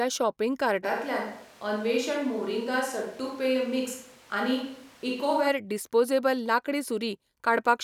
shopping कार्टांतल्यान अन्वेषण moringa सट्टू पेय मिक्स आनी इकोवेयर डिस्पोजेबल लांकडी सुरी काडपाक